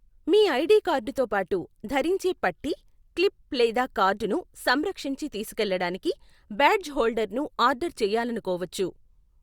మీ ID కార్డుతో పాటు, ధరించే పట్టీ, క్లిప్ లేదా కార్డును సంరక్షించి తీసుకెళ్లడానికి బ్యాడ్జ్ హోల్డర్ను ఆర్డర్ చేయాలనుకోవచ్చు.